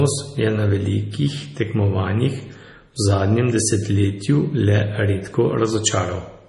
je na velikih tekmovanjih v zadnjem desetletju le redko razočaral.